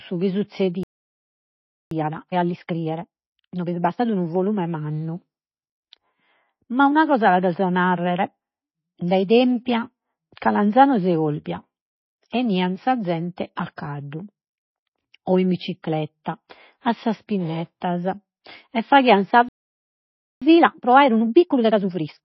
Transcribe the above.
su chi suzzediat, e a l'iscriere no fit bastadu unu volume mannu. Ma una cosa la cherzo narrere. Dae Calanzanos e Olbia 'enian sa zente a caddu, o in bicicletta, a sas pinnettas e faghian sa fila pro aere un bicculu de casu friscu